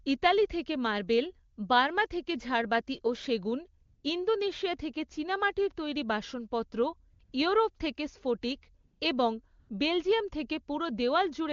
Italy থেকে marble, Burma থেকে ঝাড়বাতি ও সেগুন, ইন্দোনেশিয়া থেকে চীনামাটির তৈরি বাসনপত্র, ইউরোপ থেকে স্ফটিক এবং বেলজিয়াম থেকে পুরো দেওয়াল জুড়ে